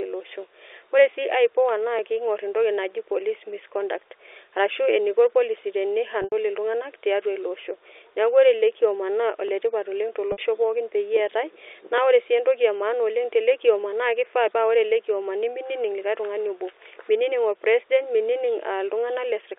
ilo oshoore si ipoa na kingor entoki naji police misconduct arashu eniko orpolisi pi[handle ltunganak tiatua iloosho neaku ore elekiama na oletipat oleng tiatua iloosho pooki peetae, na ore entoki emaana peetae telekiom na kifaa pa ore ele kiomo nemining oltungani Obo, minining [orpresident minining oltungani obo ore ltunganak leserkali